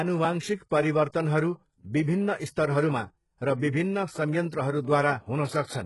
आनुवांशिक परिवर्तनहरू विभिन्न स्तरहरूमा र विभिन्न संयन्त्रहरूद्वारा हुन सक्छन्।